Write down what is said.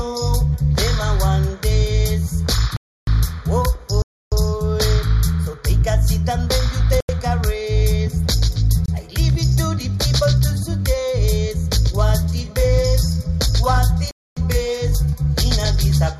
know. So take a seat and then you take a rest. I leave it to the people to suggest the best, the best in a